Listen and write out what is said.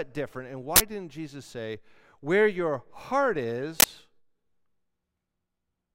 that different? And why didn't Jesus say, Where your heart is,